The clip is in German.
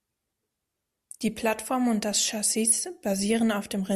Die Plattform und das Chassis basieren auf dem